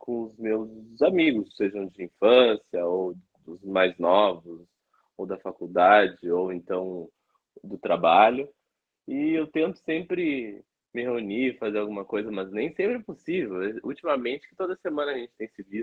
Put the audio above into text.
com os meus amigos, sejam de infância ou dos mais novos, ou da faculdade, ou então do trabalho. E eu tento sempre me reunir, fazer alguma coisa, mas nem sempre é possível. Ultimamente, que toda semana a gente tem se